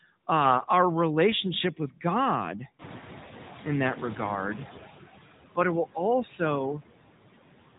uh, our relationship with God in that regard, but it will also